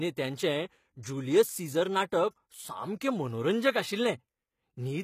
अभिनेत्यांचें Julius Caesar नाटक सामकें मनोरंजक आशिल्लें. न्हीद